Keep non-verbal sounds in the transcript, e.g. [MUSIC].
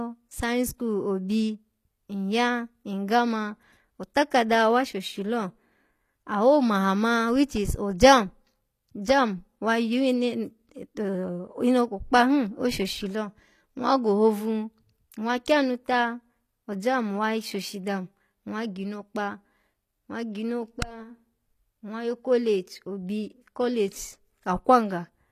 science obi, nyya nggama, otakada wa shishi lo awo maha ma which is o jamb-jamb wa [UNINTELLIGIBLE] inokpa him oshoshi lo nwwa gohovu, nwwa kyanu ta o jamb wa shoshi damnwwa ginokpa, nwa [NOISE] yo college obi, college akwanga,